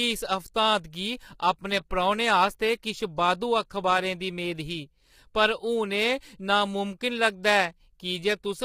इस हफ्तांत गी अपने परौह्‌नें आस्तै किश बाद्धू अखबारें दी मेद ही, पर हून एह् नामुमकन लगदा ऐ की जे तुस